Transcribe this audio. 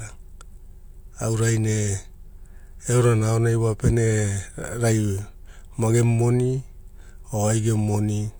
Aurai ne eorana aonai wa pene rai magemu moni oo ai gemu moni,